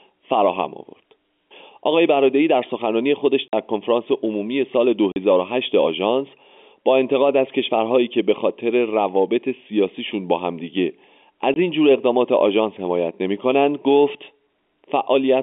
فراهم آورد. آقای برادعی در سخنرانی خودش در کنفرانس عمومی سال 2008 آژانس با انتقاد از کشورهایی که به خاطر روابط سیاسیشون با همدیگه از این جور اقدامات آژانس حمایت نمیکنند گفت فعالیت